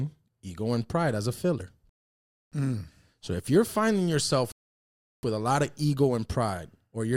ego and pride as a filler. Mm. So if you're finding yourself with a lot of ego and pride, or you're